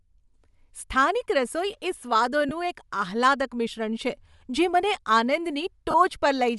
સ્થાનિક રસોઈ એ સ્વાદોનું એક આહલાદક મિશ્રણ છે, જે મને આનંદની ટોચ પર લઇ